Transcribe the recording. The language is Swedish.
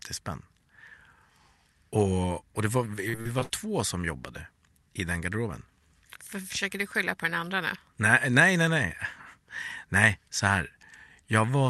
spänn. Och, och det var, vi var två som jobbade i den garderoben. försöker du skylla på den andra nu? Nej, nej, nej. Nej, nej så här. Jag var